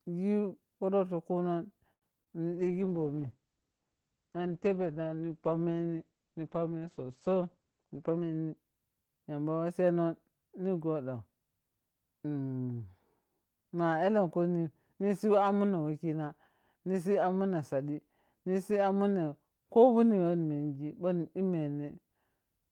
yo poro ti kunon ni digi bemi mani debo n ani papmeni sosai ni pameni yambo wosano nipaw ɗo ma alan kunim ni si an muno wokina nisi son muno sadi nisi an muno ko woni woni minri boni dumbni